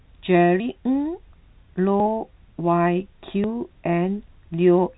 Jerry Ng Loh Wai Kiew and Leo